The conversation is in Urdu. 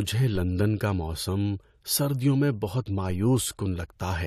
مجھے لندن کا موسم سردیوں میں بہت مایوس کن لگتا